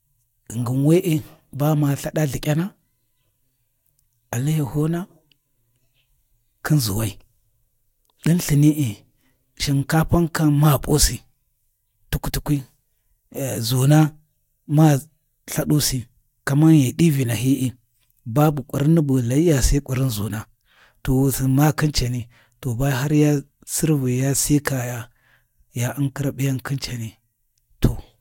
ghingin we’e bama lthada lhikyana, allaiyahana khin ʒuwai, din lthini’i, shinkapan kam ma P’usi tuk-tukwi, ʒuna ma lthadus kaman ghi ghu di Vinahi’u, babu ƙurinni bu ghi layiya sai ƙurin ʒuna. To wusin ma khin cani to har ba ya Sirvi Ya sikaya ya un khirap’iyan khin cani to